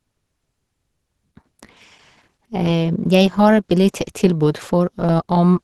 Jeg har blitt tilbud for om